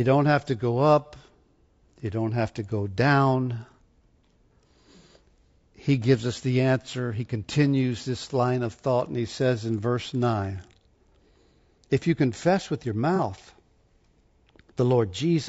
don't have to go up, you don't have to go down he gives us the answer. He continues this line of thought and he says in verse 9 If you confess with your mouth the Lord Jesus